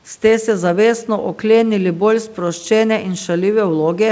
Ste se zavestno oklenili bolj sproščene in šaljive vloge?